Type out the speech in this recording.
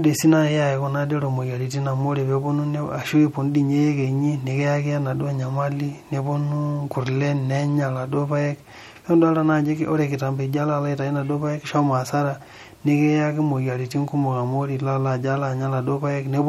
nai kuna kero ayaki moyiaritin amu ore peponu ashu eponu ekenyi nikiyaki emaduo nyamali nikiyaki moyiaritin kumok amu ore